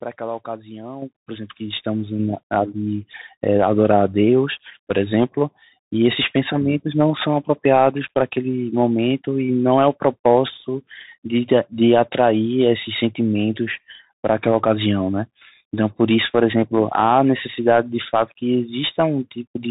para aquela ocasião, por exemplo, que estamos em- ali eh, adorar a Deus, por exemplo, e esses pensamentos não são apropriados para aquele momento e não é o propósito de, de atrair esses sentimentos para aquela ocasião, né? Então, por isso, por exemplo, há necessidade de fato que exista um tipo de